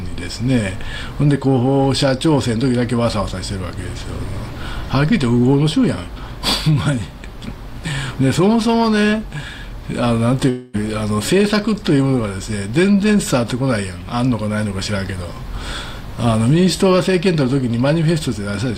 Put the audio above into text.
ですねほんで候補者調整の時だけわさわさしてるわけですよはっきり言って右往の衆やんほんまに。でそもそもねあのなんていうかあの政策というものがですね全然伝わってこないやんあんのかないのか知らんけどあの民主党が政権取るときにマニフェストって出したで